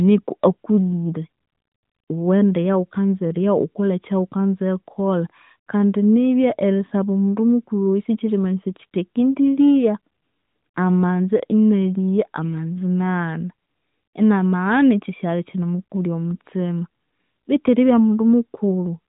nuku akulighire ghughende eyaghukanza eriya, ghukole ekyaghukanza erikolha, kandi nibya erisaba omundu mukulhu oyo sikyirimanyisaya kyithi akendiligha. Amanza inaligha, amanza inaghana, inamaghana ikyasighalha ikyinamukulya omuthima betu eribya mundu mukulhu,